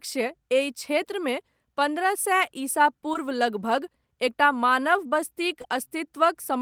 एहि क्षेत्रमे, पन्द्रह सए ईसा पूर्व लगभग, एकटा मानव बस्तीक अस्तित्वक,